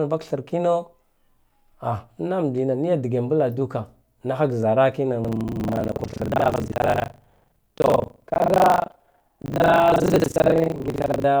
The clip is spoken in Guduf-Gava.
vak thrkino ah niyam dena nedge mbladuka naghak zarakinam manakur thr dgha zitare to kaga da ziɗa tstare ngitar da